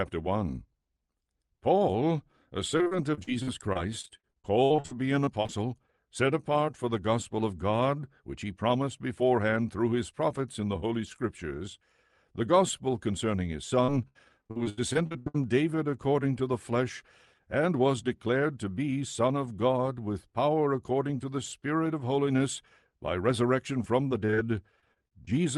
chapter 1. Paul, a servant of Jesus Christ, called to be an apostle, set apart for the gospel of God, which he promised beforehand through his prophets in the Holy Scriptures, the gospel concerning his Son, who was descended from David according to the flesh, and was declared to be Son of God with power according to the Spirit of holiness, by resurrection from the dead, Jesus